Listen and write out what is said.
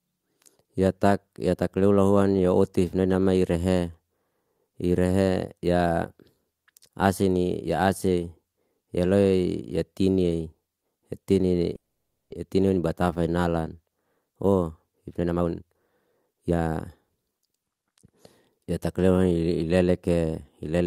Ya tak ya tak lew lahuan, ya otif nainama irehe irehe, ya asini, ya ase, ya loe, ya tini, ya tini, ya tini, batafai nalan. Oh ifnaina maun. Ya- ya tak lew i- ileleke,